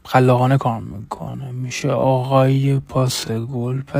خلاقانه کار میکنه میشه آقای پاس گل